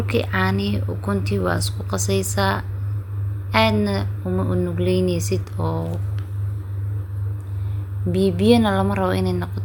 burkii, caanihi iyo ukuntii waad isku qaseysaa, aad uma nugleynesid oo biyabiya nah lamarabo,